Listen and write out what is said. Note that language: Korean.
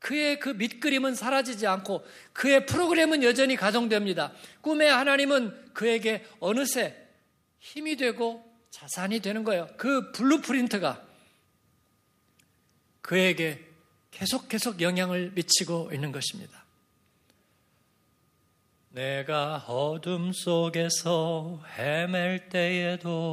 그의 그 밑그림은 사라지지 않고 그의 프로그램은 여전히 가동됩니다. 꿈의 하나님은 그에게 어느새 힘이 되고 자산이 되는 거예요. 그 블루프린트가 그에게 계속 계속 영향을 미치고 있는 것입니다. 내가 어둠 속에서 헤맬 때에도